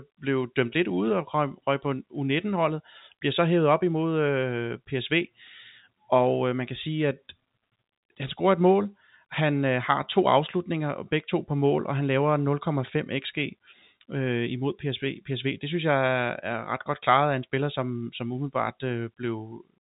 blev dømt lidt ude og røg, røg på U19-holdet, bliver så hævet op imod øh, PSV, og øh, man kan sige, at han scorer et mål, han øh, har to afslutninger, og begge to på mål, og han laver 0,5 xg øh, imod PSV. PSV. Det synes jeg er, er ret godt klaret af en spiller, som, som umiddelbart øh, blev